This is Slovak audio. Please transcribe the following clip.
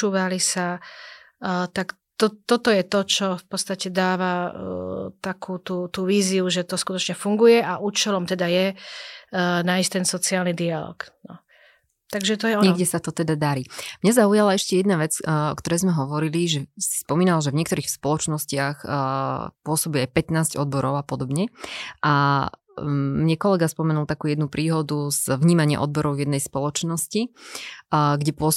počúvali sa, uh, tak to, toto je to, čo v podstate dáva uh, takú tú, tú víziu, že to skutočne funguje a účelom teda je uh, nájsť ten sociálny dialog. No. Takže to je ono. Niekde sa to teda darí. Mňa zaujala ešte jedna vec, e, o ktorej sme hovorili, že si spomínal, že v niektorých spoločnostiach pôsobí aj 15 odborov a podobne. A mm, mne kolega spomenul takú jednu príhodu z vnímania odborov v jednej spoločnosti, kde